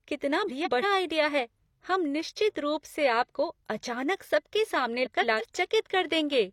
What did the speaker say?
कितना बढ़िया आइडिया है! हम निश्चित रूप से आपको अचानक सबके सामने लाकर चकित कर देंगे।